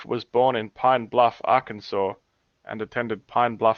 was born in Pine Bluff, Arkansas and attended Pine Bluff